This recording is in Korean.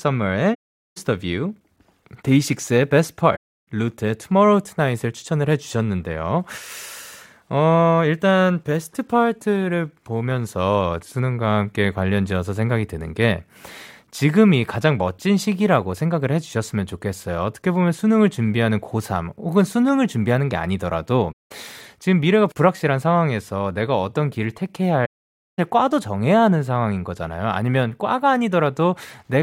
Summer의 Ghost of You, 데이식스의 Best Part, 루트의 Tomorrow Tonight을 추천을 해주셨는데요. 어, 일단 베스트 파트를 보면서 수능과 함께 관련지어서 생각이 드는 게 지금이 가장 멋진 시기라고 생각을 해주셨으면 좋겠어요. 어떻게 보면 수능을 준비하는 고3 혹은 수능을 준비하는 게 아니더라도 지금 미래가 불확실한 상황에서 내가 어떤 길을 택해야 과도 정해야 하는 상황인 거잖아요. 아니면 과가 아니더라도 내가